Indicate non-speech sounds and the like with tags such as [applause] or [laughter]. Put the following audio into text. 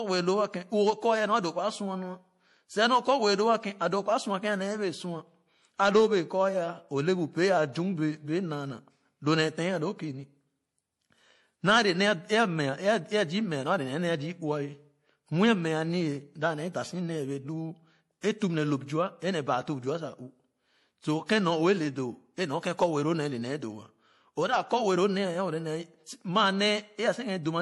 ue loo a ue o kɔ aya nu duo kɔ a sua nua siga nee okɔ ue loo aya a doo kɔ mɛ a sua ken a naa bee sua o le bu oee a zunbee bee naana lo nee ten a loo kiini naa le nee a mesh e aa zii meah naa le nee ne a zii uu ah nwii a meah ani-ee da nee da si nee a wɛa ku a tupne top zua ne baatup zua si uuh so ken nyorwe le doo é nor ken kɔ ue loo nee ne doo a da kɔ ue loo nee anwa wo [hesitation] maa nee a seaghe dum